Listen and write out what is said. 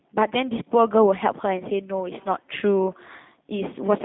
but then this poor girl will help her and say no it's not true it was